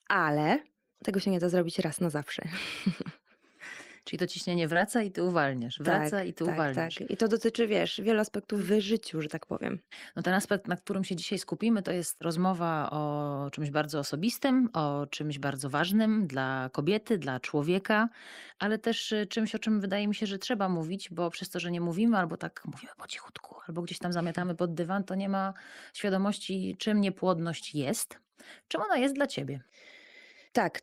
ale tego się nie da zrobić raz na zawsze. Czyli to ciśnienie wraca i ty uwalniasz, wraca tak, i ty tak, tak. uwalniasz. Tak. I to dotyczy, wiesz, wielu aspektów w życiu, że tak powiem. No ten aspekt, na którym się dzisiaj skupimy, to jest rozmowa o czymś bardzo osobistym, o czymś bardzo ważnym dla kobiety, dla człowieka, ale też e, czymś, o czym wydaje mi się, że trzeba mówić, bo przez to, że nie mówimy, albo tak mówimy po cichutku, albo gdzieś tam zamiatamy pod dywan, to nie ma świadomości, czym niepłodność jest, czym ona jest dla ciebie. Tak,